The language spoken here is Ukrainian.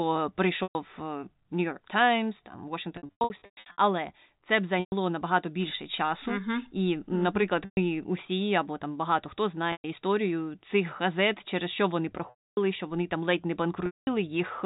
прийшов е, New York Times, там Washington Post, але це б зайняло набагато більше часу. Uh-huh. І, наприклад, ми усі або там багато хто знає історію цих газет, через що вони проходили, що вони там ледь не банкрутіли, їх